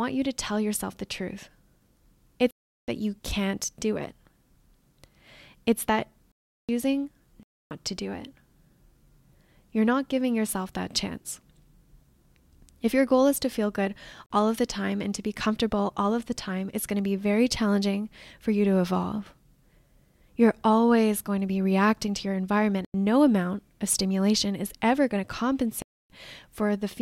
want you to tell yourself the truth. It's that you can't do it, it's that choosing not to do it. You're not giving yourself that chance. If your goal is to feel good all of the time and to be comfortable all of the time, it's going to be very challenging for you to evolve. You're always going to be reacting to your environment, and no amount of stimulation is ever going to compensate for the